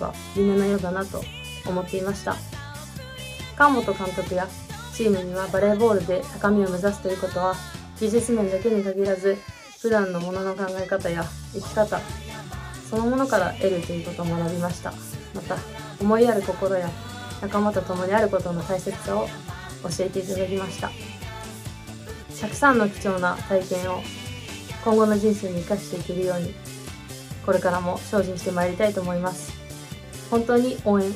ば夢のようだなと思っていました川本監督やチームにはバレーボールで高みを目指すということは技術面だけに限らず普段のものの考え方や生き方そのものから得るということを学びましたまた思いやる心や仲間と共にあることの大切さを教えていただきましたたくさんの貴重な体験を今後の人生に生かしていけるようにこれからも精進してまいりたいと思います本当に応援